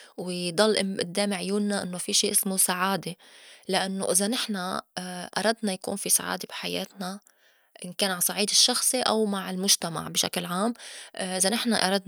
ويضل أم- أدّام عيونّا إنّو في شي إسمو سعادة. لأنّو إذا نحن أ- أردنا يكون في سعادة بي حياتنا إن كان عا الصّعيد الشّخصي أو مع المُجتمع بشكل عام إذا نحن أردنا